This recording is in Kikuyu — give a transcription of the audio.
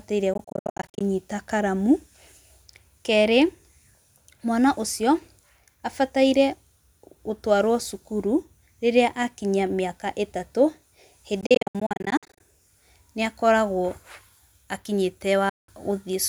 abataire gũkorwo akĩnyita karamu. Kerĩ, mwana ũcio, abataire gũtwaarwo cukuru, rĩrĩa akinyia mĩaka itatũ, hĩndĩ ĩyo mwana, nĩ akoragwo akinyĩte wa gũthiĩ